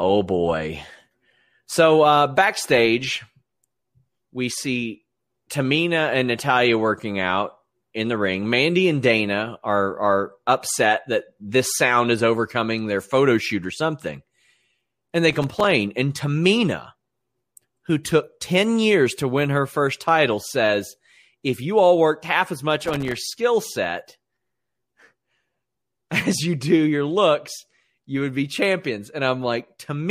Oh boy. So uh, backstage, we see Tamina and Natalya working out in the ring. Mandy and Dana are are upset that this sound is overcoming their photo shoot or something, and they complain. And Tamina, who took ten years to win her first title, says, "If you all worked half as much on your skill set." As you do your looks, you would be champions. And I'm like,